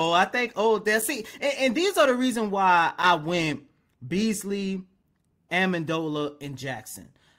I think Odell. See, and, and these are the reason why I went – Beasley, Amendola, and Jackson.